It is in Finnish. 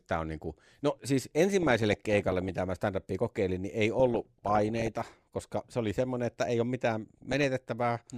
tämä on niin kuin, no siis ensimmäiselle keikalle, mitä mä stand kokeilin, niin ei ollut paineita, koska se oli semmoinen, että ei ole mitään menetettävää.